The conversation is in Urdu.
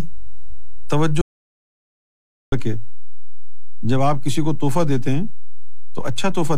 توجہ کے جب آپ کسی کو تحفہ دیتے ہیں تو اچھا تحفہ